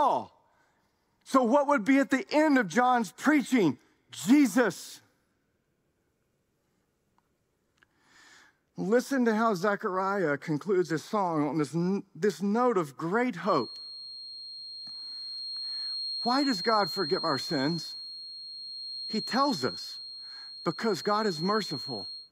So, what would be at the end of John's preaching? Jesus. Listen to how Zechariah concludes his song on this, this note of great hope. Why does God forgive our sins? He tells us because God is merciful.